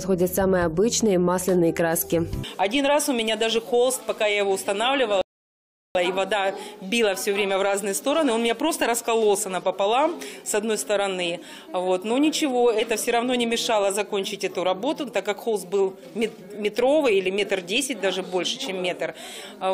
подходят самые обычные масляные краски краски. Один раз у меня даже холст, пока я его устанавливала, и вода била все время в разные стороны, он меня просто раскололся напополам с одной стороны. Вот. Но ничего, это все равно не мешало закончить эту работу, так как холст был метровый или метр десять, даже больше, чем метр.